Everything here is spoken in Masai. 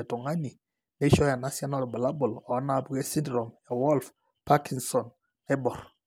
etung'ani neishooyo enasiana oorbulabul onaapuku esindirom eWolff Parkinson Naibor.